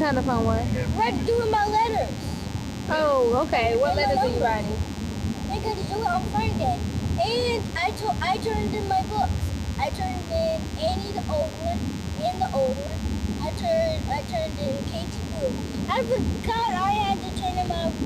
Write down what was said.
kind of homework? Right, doing my letters. Oh, okay. What and letters are you writing? We gotta do it on Friday. And I told I turned in my books. I turned in Annie the old one and the old one. I turned I turned in Katie Boo. I forgot I had to turn in my